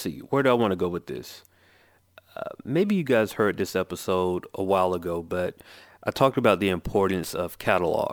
see. Where do I want to go with this? Uh, maybe you guys heard this episode a while ago, but I talked about the importance of catalog.